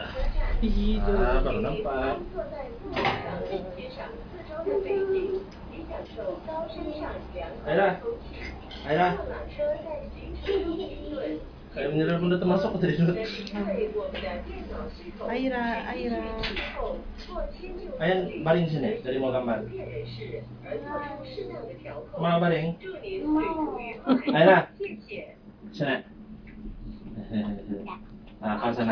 一个。啊，不能吧。来了，来了。Kayak iya, ah, menyerah udah termasuk tadi dulu. Aira, Aira. Ayan, baring sini dari mau gambar. Mau baring? Mau. Aira, sini. Nakakasana.